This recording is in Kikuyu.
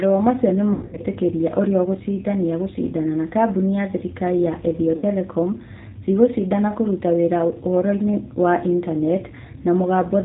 Marũa macio nĩ magetĩkĩria ũrĩa ũgũcinda nia gũcindana na kambuni ya thirikari ya Ethio Telecom. Ci gũcindana kũruta wĩra ũhoro-inĩ wa intaneti na mũgambo